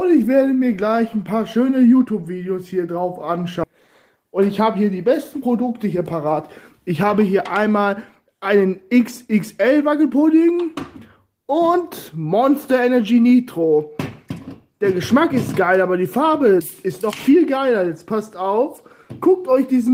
und ich werde mir gleich ein paar schöne YouTube-Videos hier drauf anschauen. Und ich habe hier die besten Produkte hier parat. Ich habe hier einmal einen XXL Wackelpudding und Monster Energy Nitro. Der Geschmack ist geil, aber die Farbe ist noch viel geiler. Jetzt passt auf, guckt euch diesen